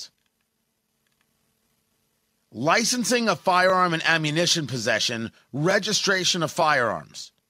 licensing of firearm and ammunition possession, registration of firearms.